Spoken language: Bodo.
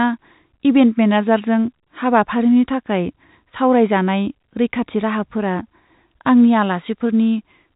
इभेन्ट मेनेजारजों हाबाफारिनि थाखाय सावरायजानाय रैखाथि राहाफोरा आंनि आलासिफोरनि